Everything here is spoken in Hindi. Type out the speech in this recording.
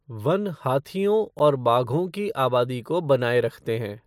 वन हाथियों और बाघों की आबादी को बनाए रखते हैं।